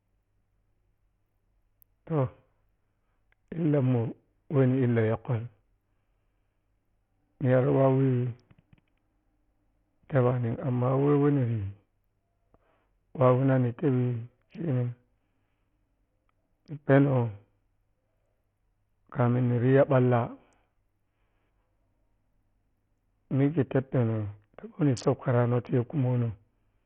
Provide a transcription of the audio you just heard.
Toh illa mu weni illoh yokhol nyaru wa weh teɓani amma wehwo naraghi wawenan ni tebɓe khinin ni pheno kamin ni riya ɓallo mikhei teppeni ta woni sukhwa rano tiya kumono